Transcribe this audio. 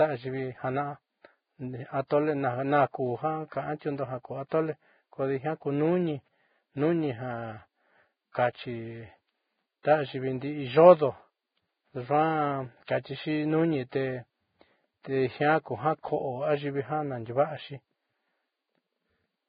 ta ayiivi jaaña'a atole najkuu ja ka'antiundo jaku atole kodi jiaa ku nuni nuni ja kaachi ta ayiivi ndí'i yodo yuaa kachixi nuni te jiaa kuja ko'o ayiivi ja naandiuva'axi.